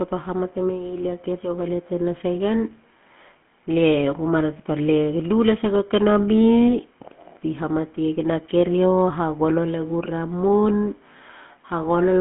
kato hamate megilia kerio balete nasegen. lie lu lasega kanabi. bi hamate gen a kerio. hagololegu ramun. hagololo